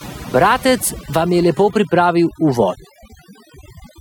Bratec vam je lepo pripravil uvod.